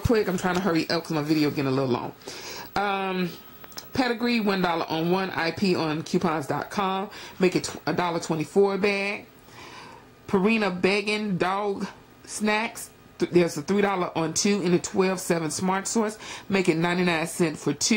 quick. I'm trying to hurry up because my video getting a little long. Um, Pedigree, $1 on one. IP on coupons.com. Make it $1.24 twenty four bag. Purina Beggin' Dog Snacks, there's a $3 on two in a 12-7 smart source, making 99 cents for